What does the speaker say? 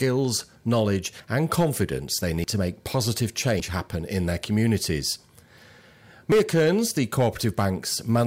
skills, knowledge, and confidence they need to make positive change happen in their communities. Maria Cearns, the Cooperative Bank's